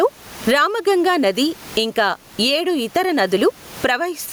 రామగంగా నది ఇంకా ఏడు ఇతర నదులు ప్రవహిస్తున్నాయి.